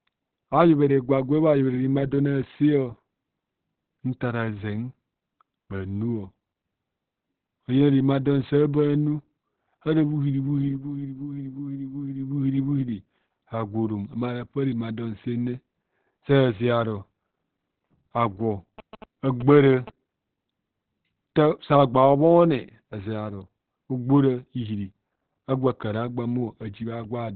. Ayobhere gwa gwe bho ayobhere remadon ase ntarezen renuo oyina rebhan sa be bhanu ara bhuhiri bhuhiri bhuhiri bhuhiri bhuiri bhuiri bhuiri bhuiri agwo orom mmara pa bha remadon senne. saze aro agwo agbara ta sagba a'obhone aze aro ogbora ihiri agwo akara gbahumo aji bha gwa